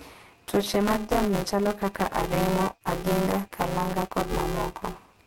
Tuoche mag jamni chalo kaka aremo, aginga, kalanga kod mamoko